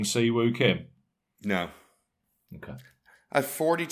Siwoo Kim? No. Okay. At forty to